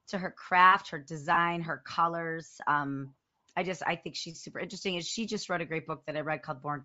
to her craft, her design, her colors. Um, I just I think she's super interesting. And she just wrote a great book that I read called Born